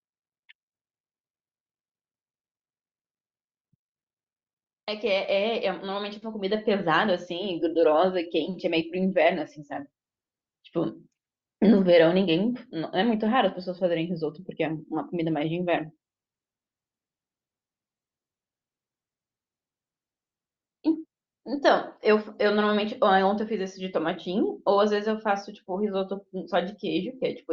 é que é, é, é normalmente é uma comida pesada, assim, gordurosa, quente, é meio pro inverno, assim, sabe? Tipo, no verão ninguém, não, é muito raro as pessoas fazerem risoto, porque é uma comida mais de inverno. En- Então, eu, eu normalmente, ó, ontem eu fiz esse de tomatinho, ou às vezes eu faço, tipo, risoto com- só de queijo, que é, tipo,